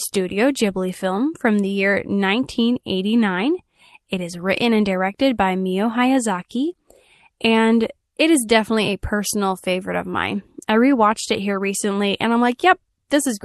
Studio Ghibli film from the year 1989. It is written and directed by Mio Hayazaki, and it is definitely a personal favorite of mine. I rewatched it here recently and I'm like, yep, this is